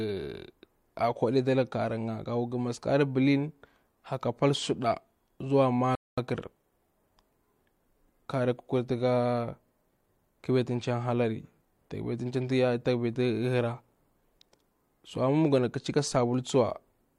koɗafe laga karin nga ma, nga masu kari bilin haka ka pal, suda zuwa maƙar, kari ƙa kurtuka betu cha halari, ta betu ghara, suma amma na gana ƙacha ka sabulu tsuwa.